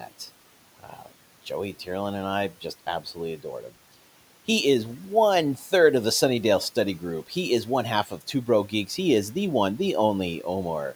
met. Uh, Joey Tyrolin and I just absolutely adored him. He is one third of the Sunnydale study group. He is one half of Two Broke Geeks. He is the one, the only Omar